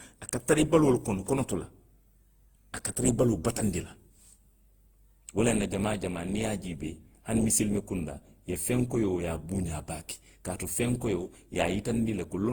a ka tara i baloo le kono, konoto la. A ka tara i baloo bataandi la. Wolaŋ na jamaa jamaa niŋ i ye a jiibe, hani misilimekundaa. i ye feŋ koyoo, i ye a buňaa baake, kaatu feŋ koyoo i ye a yitandi le ko